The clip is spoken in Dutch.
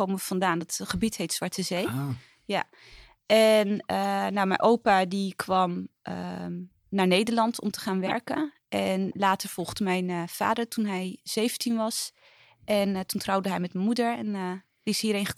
komen we vandaan. Dat gebied heet Zwarte Zee. Ah. Ja. En uh, nou, mijn opa die kwam ehm, naar Nederland om te gaan werken. En later volgde mijn eh, vader toen hij 17 was. En eh, toen trouwde hij met mijn moeder en die is hierheen